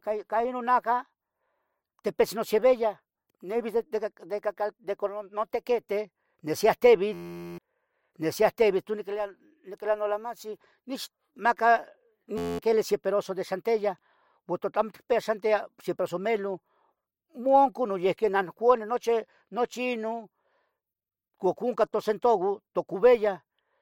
ca, ca inun najah tepichen nochi viya Nevitz de, de ca, cacal, de con no, notequete nesiahtevitz, nesiahtevitz. tus nequilia, nequilia nolamatzin nichmaca, nechtequili, se perazo de. xantiyah, o tlocamo ticpiya xantiyah se perazo melun. nuyihqui nun cuani nuche, nochi inun, cu cunca tu centavo, tocoviyah.